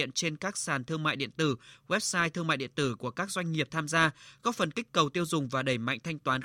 hiện trên các sàn thương mại điện tử, website thương mại điện tử của các doanh nghiệp tham gia, góp phần kích cầu tiêu dùng và đẩy mạnh thanh toán